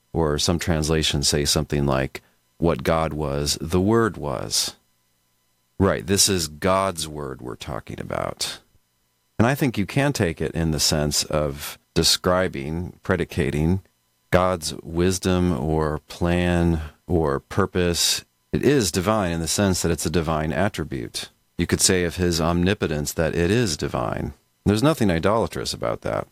or some translations say something like what God was, the word was. Right, this is God's word we're talking about. And I think you can take it in the sense of describing, predicating God's wisdom or plan or purpose. It is divine in the sense that it's a divine attribute. You could say of his omnipotence that it is divine. There's nothing idolatrous about that.